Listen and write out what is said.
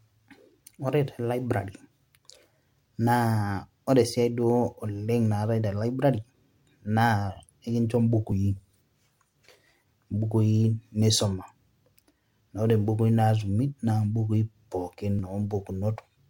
Ore te library naa ore esiai duo oleng naatae te library naa ekincho imbukui imbukui nisoma naa ore imbukui natumi naa imbukui pookin ompukunot